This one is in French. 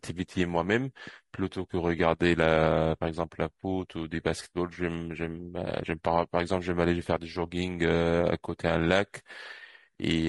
d'activités moi-même, plutôt que regarder la, par exemple, la foot ou des basketball. J'aime, j'aime, euh, j'aime par, par exemple, j'aime aller faire du jogging, euh, à côté d'un lac et,